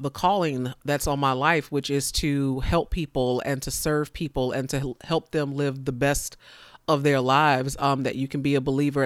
the calling that's on my life, which is to help people and to serve people and to help them live the best of their lives. Um, that you can be a believer